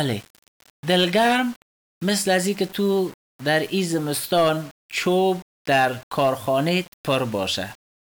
دلگرم مثل از که تو در این زمستان چوب در کارخانه پر باشه